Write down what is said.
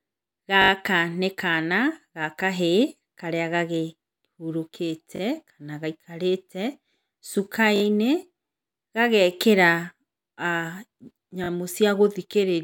gaka nĩ kana, ga kahĩĩ. Karĩa gakĩhurũkĩte kana gaikarĩte, cukainĩ, gagekĩra nyamũ cia gũthikĩrĩria,